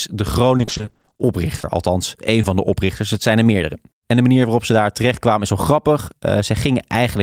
de Groningse oprichter, althans één van de oprichters, het zijn er meerdere. En de manier waarop ze daar terecht kwamen is wel grappig. Eh, ze gingen eigenlijk